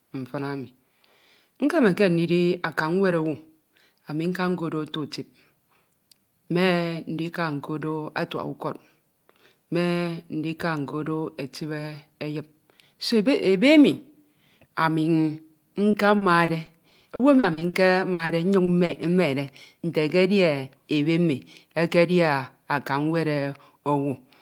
mtin emi, okemeke ndidi aka n̄wed owu ami nka n̄kodo ata utip me ndika nkodo atuak ukod me ndika nkodo etip eyip se ebe emi ami nkamade ayun̄ mmek mmekde nte ke edi ebe mmi ekedi aka n̄wed owu